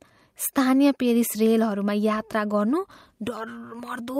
स्थानीय पेरिस रेलहरूमा यात्रा गर्नु डरमर्दो